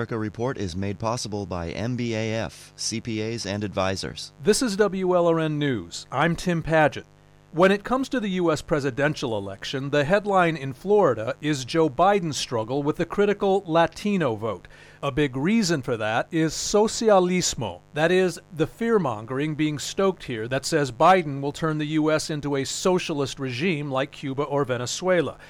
Report is made possible by MBAF, CPAs and advisors. This is WLRN News. I'm Tim Padgett. When it comes to the U.S. presidential election, the headline in Florida is Joe Biden's struggle with the critical Latino vote. A big reason for that is socialismo, that is, the fear mongering being stoked here that says Biden will turn the U.S. into a socialist regime like Cuba or Venezuela.